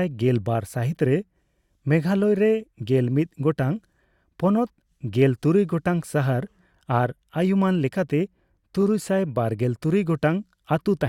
ᱜᱮᱞ ᱵᱟᱨ ᱥᱟᱹᱦᱤᱛ ᱨᱮ, ᱢᱮᱜᱷᱟᱞᱚᱭ ᱨᱮ ᱜᱮᱞ ᱢᱤᱫ ᱜᱚᱴᱟᱝ ᱯᱚᱱᱚᱛ, ᱜᱮᱞ ᱛᱩᱨᱩᱭ ᱜᱚᱴᱟᱝ ᱥᱟᱦᱟᱨ ᱟᱨ ᱟᱹᱭᱩᱢᱟᱹᱱ ᱞᱮᱠᱟᱛᱮ ᱛᱩᱨᱩᱭᱥᱟᱭ ᱵᱟᱨᱜᱮᱞ ᱛᱩᱨᱩᱭ ᱜᱚᱴᱟᱝ ᱟᱹᱛᱩ